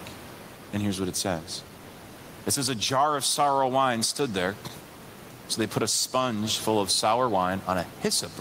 And here's what it says it says, A jar of sour wine stood there. So they put a sponge full of sour wine on a hyssop